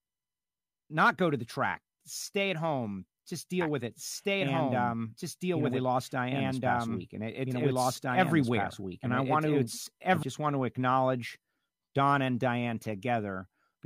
not go to the track, stay at home, just deal with it. And, um, you know, we lost Diane this past week and it, it it's everywhere. And I want to, I just want to acknowledge Don and Diane together